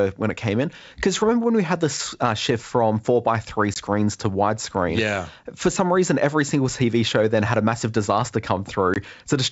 when it came in. Because remember when we had this uh, shift from 4x3 screens to widescreen? Yeah. For some reason, every single TV show then had a massive disaster come through to destroy